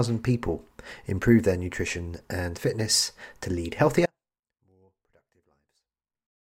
people improve their nutrition and fitness to lead healthier,